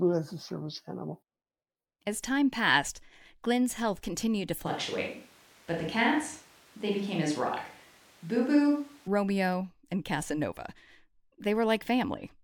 Boo as a service animal. As time passed, Glenn's health continued to fluctuate. But the cats, they became his rock. Boo Boo, Romeo, and Casanova. They were like family.